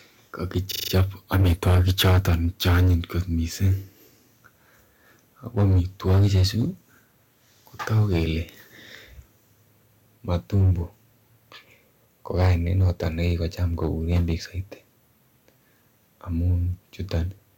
kokichob omitwokik che onyiny kot missing ako omitwikichu kotogu kelee matumbo ko kainet noton ne kikocham bik koguren soiti amun chuto